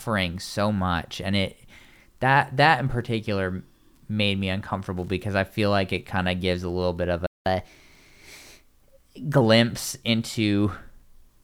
so much, and it that that in particular made me uncomfortable because I feel like it kind of gives a little bit of a glimpse into